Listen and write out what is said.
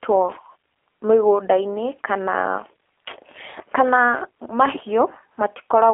mĩgũnda-inĩ, kana mahiũ matikoragwo